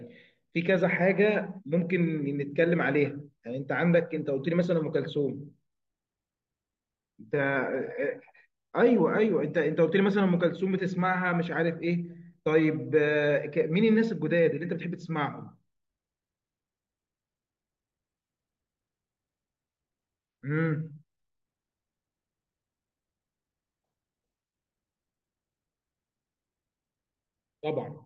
في كذا حاجه ممكن نتكلم عليها يعني انت عندك انت قلت لي مثلا ام كلثوم انت آه، ايوه ايوه انت انت قلت لي مثلا ام كلثوم بتسمعها مش عارف ايه طيب آه، ك- مين الناس الجداد اللي انت بتحب تسمعهم امم طبعا